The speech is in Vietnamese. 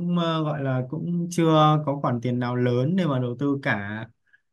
cũng ờ, gọi là cũng chưa có khoản tiền nào lớn để mà đầu tư cả.